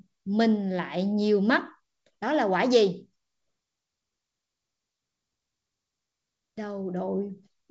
mình lại nhiều mắt đó là quả gì đầu đội